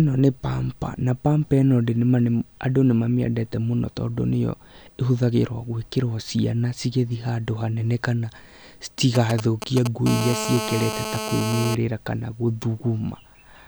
Ĩno nĩ pamper na pamper ĩno andũ nĩ mamĩendete mũno, tondũ nĩyo ĩhũthagĩrwo gwĩkĩrwo ciana cigĩthiĩ handũ hanene, kana citigathũkie nguo iria ciĩkĩrĩte ta kwĩmĩrĩra kana gũthuguma.